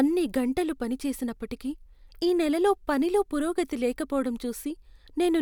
అన్ని గంటలు పనిచేసినప్పటికీ ఈ నెలలో పనిలో పురోగతి లేకపోవడం చూసి నేను